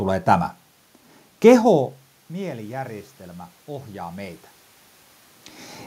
tulee tämä. Keho-mielijärjestelmä ohjaa meitä.